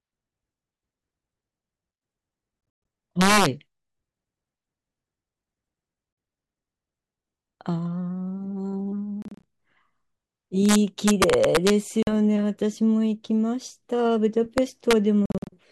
はい。ああ、いい、綺麗ですよね。私も行きました。ブダペストはでも、